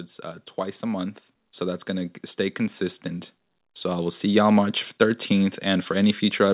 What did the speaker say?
uh, twice a month, so that's going to stay consistent. So I will see y'all March 13th. And for any future